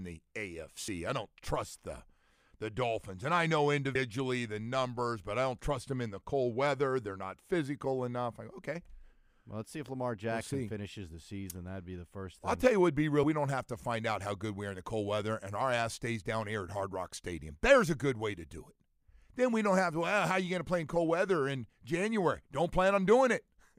the AFC. I don't trust the the Dolphins. And I know individually the numbers, but I don't trust them in the cold weather. They're not physical enough. I go, okay. Well, let's see if Lamar Jackson we'll finishes the season. That'd be the first thing. I'll tell you would be really We don't have to find out how good we are in the cold weather, and our ass stays down here at Hard Rock Stadium. There's a good way to do it. Then we don't have to, well, how are you going to play in cold weather in January? Don't plan on doing it.